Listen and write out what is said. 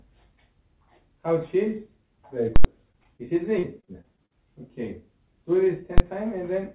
How it feels? Very good. It's easy? Yeah. Okay. Do this 10 times and then